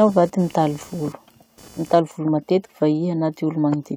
va ty mitaly volo? Mitaly volo matetiky va iha na ty olo magnodidy